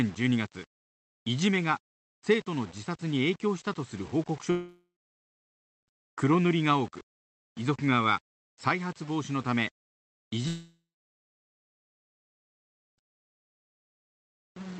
年12月、いじめが生徒の自殺に影響したとする報告書黒塗りが多く、遺族側は再発防止のため、いじ